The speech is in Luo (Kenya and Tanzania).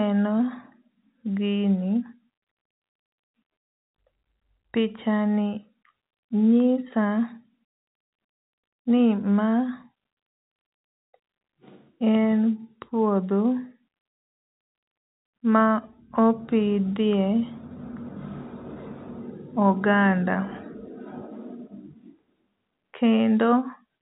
aneno gini pichani nyisa ni ma en puodho ma opidhie oganda. Kendo